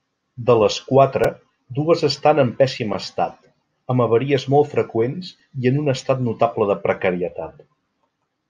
De les quatre, dues estan en pèssim estat, amb avaries molt freqüents i en un estat notable de precarietat.